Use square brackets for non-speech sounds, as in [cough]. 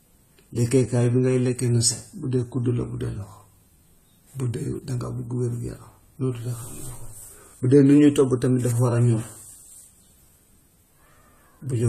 lekkeekaay bi ngay lekkee na set, bu dee kudd la, bu dee loxo, bu dee dangaa bugg wér-gu-yaram, loolu de [noise] xam naa ko. [noise] Bu dee lu ñuy togg tamit dafa war a [noise] ñor [noise] bu